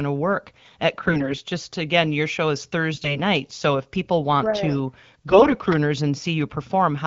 to work at Crooners? Just again, your show is Thursday night. So if people want right. to go to Crooners and see you perform, how